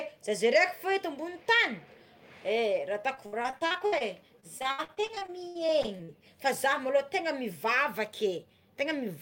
fa zah ze raiky fogna eto ambony tany e raha ataoko é fa za tegna miaigna fa za malôha tegna mivavaka é tegna